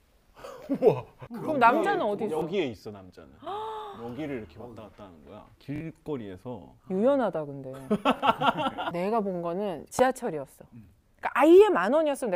그럼 남자는 어디 있어? 여기에 있어 남자는 여기를 이렇게 왔다 갔다 하는 거야 길거리에서 유연하다 근데 내가 본 거는 지하철이었어 음. 그러니까 아예 만 원이었으면